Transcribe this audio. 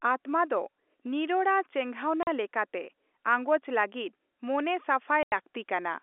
ᱟᱛᱢᱟ ᱫᱚ ᱱᱤᱨᱚᱲᱟ ᱪᱮᱸᱜᱷᱟᱣᱱᱟ ᱞᱮᱠᱟᱛᱮ ᱟᱸᱜᱚᱪ ᱞᱟᱹᱜᱤᱫ ᱢᱚᱱᱮ ᱥᱟᱯᱷᱟᱭ ᱞᱟᱹᱠᱛᱤ ᱠᱟᱱᱟ ᱾